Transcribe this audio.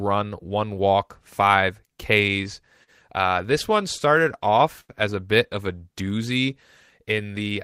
run, one walk, five Ks. Uh, this one started off as a bit of a doozy in the,